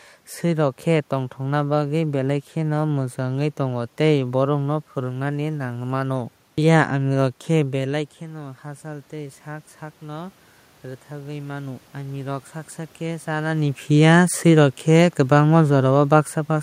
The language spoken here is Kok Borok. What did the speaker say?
Sui rok khe tongthokna bagwi belai kheno muchungwi tongo tei bhorkno fwrungna nangwi mano. Phiya aaming rok khe belai kheno hachal tei sak sakno rwktharwi mano. Aaming rok sak sak khe chanai phiya sui rok khe kwbangma jora baksa